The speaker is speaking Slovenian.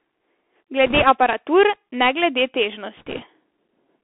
Glede aparatur, ne glede težnosti.